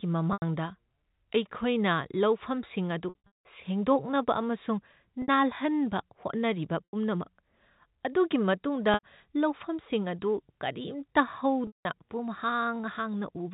ꯃꯃꯥꯡꯗ ꯑꯩꯈꯣꯏꯅ ꯂꯧꯐꯝꯁꯤꯡ ꯑꯗꯨ ꯁꯦꯡꯗꯣꯛꯅꯕ ꯑꯃꯁꯨꯡ ꯅꯥꯜꯍꯟꯕ ꯍꯣꯠꯅꯔꯤꯕ ꯄꯨꯝꯅꯃꯛ ꯑꯗꯨꯒꯤ ꯃꯇꯨꯡꯗ ꯂꯧꯐꯝꯁꯤꯡ ꯑꯗꯨ ꯀꯥꯔꯤꯝꯇ ꯍꯧꯗꯅ ꯄꯨꯡꯍꯥꯡ ꯍꯥꯡꯅ ꯎꯕ